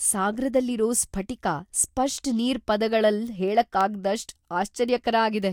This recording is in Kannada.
ಸಾಗ್ರದಲ್ಲಿರೋ ಸ್ಫಟಿಕ ಸ್ಪಷ್ಟ್ ನೀರ್ ಪದಗಳಲ್ ಹೇಳಕಾಗ್ದಾಸ್ಟ್ ಆಶ್ಚರ್ಯಕರ ಆಗಿದೆ.!